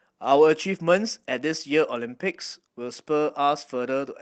our achievements at this year Olympics will spur us further to